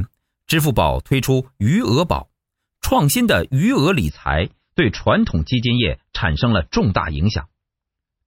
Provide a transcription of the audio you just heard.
支付宝推出余额宝，创新的余额理财。对传统基金业产生了重大影响。